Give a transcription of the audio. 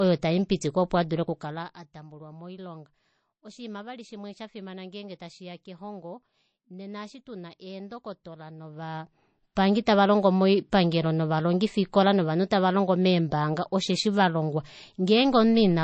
oyo taimupitike opo akale atambulwa moilonga oshiima vali shimwe shafimana ngenge tashiya kelongo nnea eshi tuna eendokotola novapangi tavalongo moipangelo novalongifikila novanhu tava longo meembaanga osheshi valongwa ngenge omunhu ina